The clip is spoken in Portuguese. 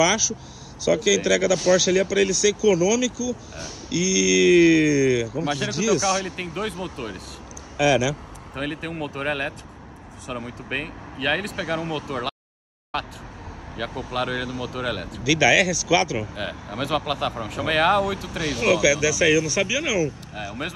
baixo. Só que a entrega da Porsche ali é para ele ser econômico é. e. Como Imagina que, que o teu carro ele tem dois motores. É, né? Então ele tem um motor elétrico funciona muito bem. E aí eles pegaram um motor lá e acoplaram ele no motor elétrico. Vem da RS4? É, é a mesma plataforma, chama ea a Louco, é dessa aí eu não sabia não. É, o mesmo